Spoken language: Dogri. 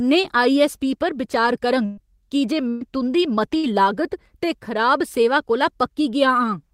होरनें आई.ऐस्स.पी. पर बिचार करङ की जे में तुं'दी मती लागत ते खराब सेवा कोला पक्की गेआ आं।